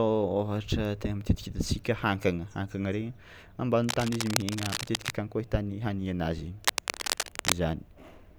malôha ôhatra tegna matetiky hitantsika hankagna hankagna regny ambany tany izy miaigna matetiky akagny koa ahitany hanigny anazy, zany.